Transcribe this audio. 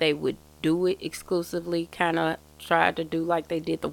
they would do it exclusively, kind of try to do like they did the